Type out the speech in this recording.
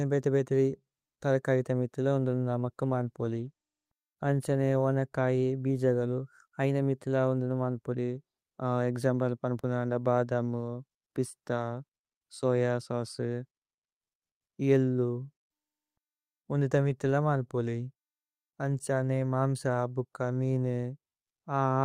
ബേത। ബേതരി തലകരി തമിതില ഉന്ദുനു നമക് മന്പോലി। അന്ക്സേനേ വനകരി ബിജഗലു, ഐന മിതുല ഉന്ദുനു। മന്പോലി ഏക്സമ്പ്ലേ പന്പുനുന്ദന്ദ ബദമു പിസ്ത സോയ। സൌചേ ഏല്ലു ഉന്ദുത മിതുല മന്പോലി അന്ക്സേനേ മമ്സ। ബുക്ക മീനേ ആര